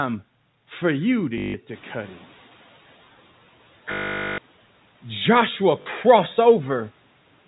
for you to get to cutting. Come Joshua, cross over